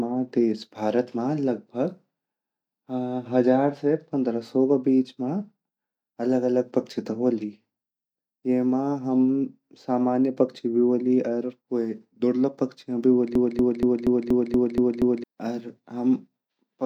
देश भारत मा लगभग हज़ार से पंद्रह सो गा बीच मा अलग-अलग पक्षी ता वोली येमा सामान्य पक्षी भी वोली अर क्वे दुर्लभ पक्षीय भी वोली अर हम